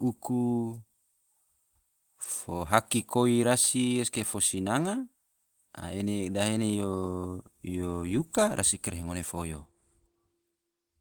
uku, fo haki koi rasi, rasi kare fo sinanga, ene dahe yo yuka rasi kare ngone fo oyo